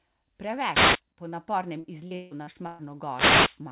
Preveč, po napornem izletu na Šmarno goro,